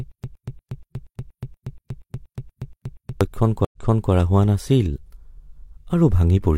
সংৰক্ষণ কৰা হোৱা নাছিল আৰু ভাঙি